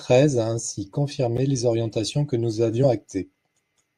treize a ainsi confirmé les orientations que nous avions actées.